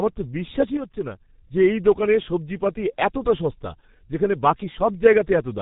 আমার তো বিশ্বাসই হচ্ছে না যে, এই দোকানে সবজিপাতি এতটা সস্তা, যেখানে বাকি সব জায়গাতে এত এত